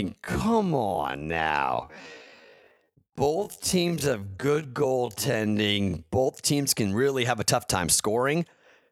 come on now. Both teams have good goaltending. Both teams can really have a tough time scoring.